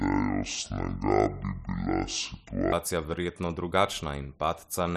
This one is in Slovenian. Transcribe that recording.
odejo snega, bi bila situacija verjetno drugačna in padca